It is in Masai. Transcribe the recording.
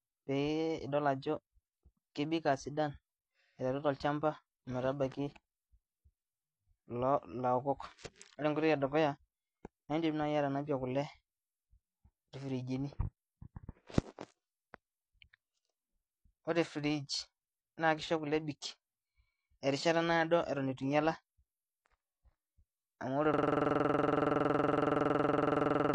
pee idol ajo kebik aa sidan aiteru tolchamba oo metabaiki ilo ilaokok. Ore e nkoitoi e dukuya, iindim nai atanapie kule irfrijini, ore fridge naake isho kule ebik erishata naado eton itu inyala amu ore